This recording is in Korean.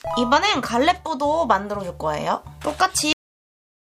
이번엔 갈래뽀도 만들어줄 거예요. 똑같이